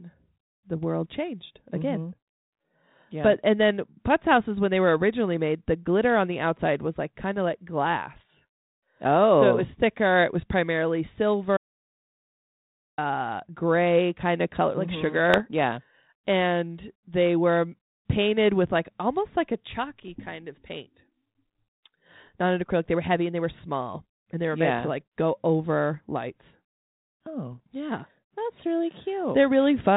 the world changed again. Mm-hmm. Yeah. But and then Putz houses when they were originally made, the glitter on the outside was like kind of like glass. Oh. So it oh. was thicker. It was primarily silver uh gray kind of color, like mm-hmm. sugar. Yeah. And they were painted with like almost like a chalky kind of paint. Not an acrylic. They were heavy and they were small. And they were meant to like go over lights. Oh. Yeah. That's really cute. They're really